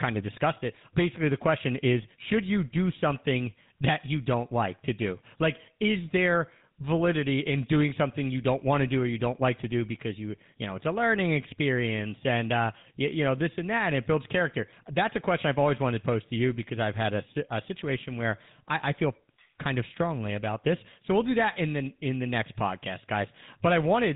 kind of discussed it. Basically, the question is, should you do something that you don't like to do? Like, is there, validity in doing something you don't want to do or you don't like to do because you you know it's a learning experience and uh, you, you know this and that and it builds character that's a question i've always wanted to pose to you because i've had a, a situation where I, I, feel kind of strongly about this so we'll do that in the in the next podcast guys but i wanted